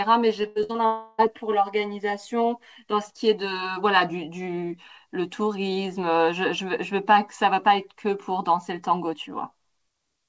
Mais j'ai besoin d'un d'aide pour l'organisation, dans ce qui est de, voilà, du, du, le tourisme. Euh, Je, je, veux- je veux pas que ça va pas être que pour danser le tango, tu vois.